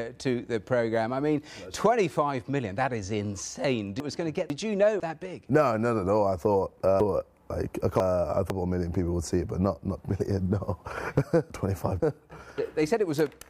to the programme. I mean, 25 million, that is insane. Did you know it was going to get that big? No, not at all. I thought, uh, I thought like a couple of million people would see it, but not, not 25 million, no. they said it was a,